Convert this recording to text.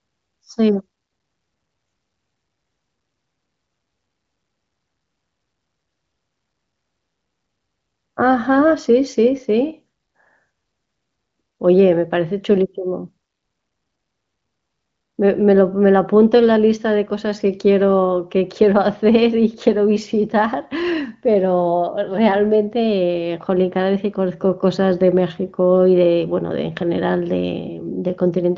Sí. Ajá, sí, sí, sí. Oye, me parece chulísimo. Me, me lo, me lo apunto en la lista de cosas que quiero, que quiero hacer y quiero visitar, pero realmente, eh, jolín, cada vez que conozco cosas de México y de, bueno, de, en general de- del continente